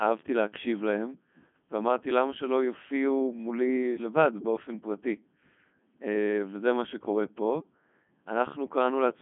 להקשיב להם, ואמרתי למה שלא יופיעו מולי לבד באופן פרטי. אה, וזה מה שקורה פה. אנחנו קראנו לעצמנו